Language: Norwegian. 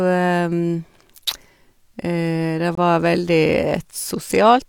det var veldig et sosialt